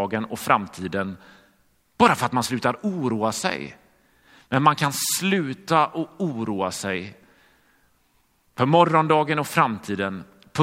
och framtiden bara för att man slutar oroa sig. Men man kan sluta att oroa sig för morgondagen och framtiden på